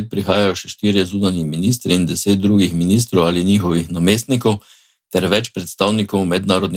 prihajajo še štirje zunanji ministri in deset drugih ministrov ali njihovih namestnikov ter več predstavnikov mednarodnih